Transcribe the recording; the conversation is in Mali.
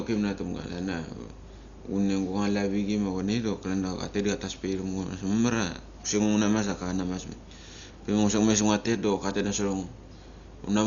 choki da manatamgo. Klania ngu vaneng angama lavichi ma kuonai dok klania katet da katas pe irem ngo. Ambas mamar ia kusek ngo ngunamas da ka kuseka kanamas. Pe ma ngu sekmes da ngua tet dok katat nasorango, unamu